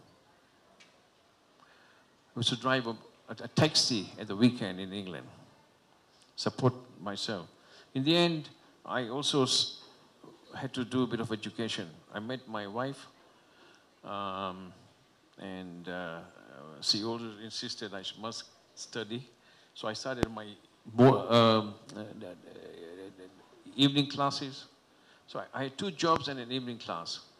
I used to drive a, a taxi at the weekend in England support myself. In the end, I also had to do a bit of education. I met my wife, um, and uh, she also insisted I must study. So I started my um, uh, uh, uh, evening classes. So I, I had two jobs and an evening class,